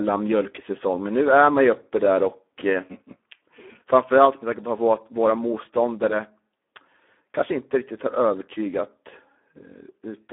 mellanmjölkesäsong. Men nu är man ju uppe där och eh, framförallt med tanke på att våra, motståndare kanske inte riktigt har övertygat. utan